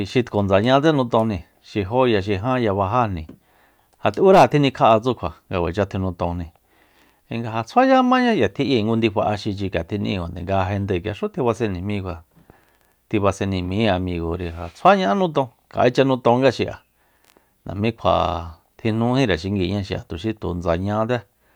xi tku ndsañátse nitonjni xi jóya xi jánya bajájni ja uráa tjinkja'a tsu kjua nga kuacha tjinutonjni kui nga ja tsjuaya maña kía tji'yi ngu ndifa axichi k'ia tjini'í kuajande nga ja jendae k'ia xu tjibasen nejmí kuajande tjibasen nejmíjí amigori ja tsjua ñ´a'á nuton kja'écha nutonga xi'a najmí kjua tijnújíre xinguíiñá xi'a tuxi tu ndsañátse